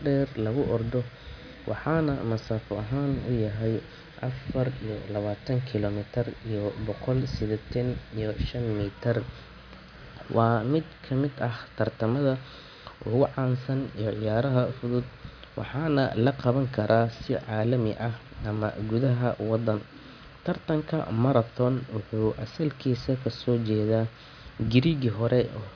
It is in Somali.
dheer lagu ordo, waxaana masaafo ahaan uu yahay afar iyo labaatan kiiloomitir iyo boqol siddeetan iyo shan mitir. Waa mid ka mid ah tartamada ugu caansan ee ciyaaraha fudud, waxaana la qaban karaa si caalami ah ama gudaha waddan. Tartanka marathon wuxuu asalkiisa ka soo jeedaa Giriiggii hore,